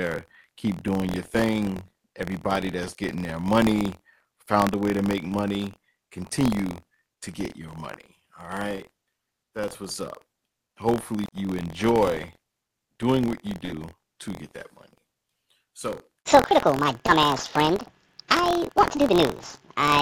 there. Keep doing your thing. Everybody that's getting their money, found a way to make money, continue to get your money. All right. That's what's up hopefully you enjoy doing what you do to get that money. So, so critical, my dumbass friend. I want to do the news. I